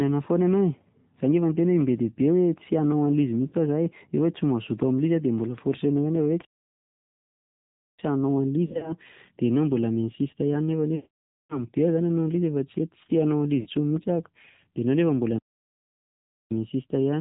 an'ahy foana ianao e? Za ange efa niteny hoe in be dia be hoe tsy hanao an'ilay izy mihintsy hoa zaho e, efa hoe tsy mazoto amilay izy aho dia mbola mi-insista ihany nefa hoe be aho ihany hanao an'ilay izy e, efa hoe tsy te hanao an'ilay izy mihintsy aho, dia ianao nefa mbola mi-insista ihany,